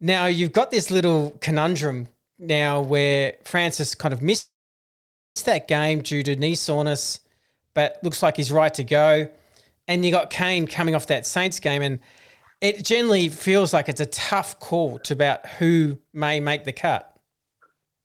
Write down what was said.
Now, you've got this little conundrum now where Francis kind of missed that game due to knee soreness, but looks like he's right to go. And you got Kaine coming off that Saints game, and it generally feels like it's a tough call to about who may make the cut.